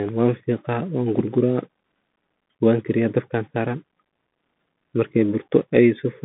wanfiqaa, wan gurguraa, wankariyaa dab kan saraa markey burto aysi